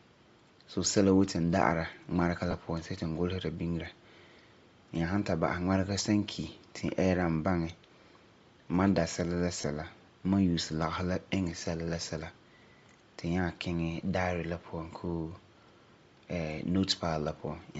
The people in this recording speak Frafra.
Ŋmarega san ki ti n ɛɛra n baŋɛ mam da sɛla la sɛla, mam use lagefɔ la iŋɛ sɛla la sɛla. Ti n nyaa kiŋɛ n dairy la puan koo notepad la puan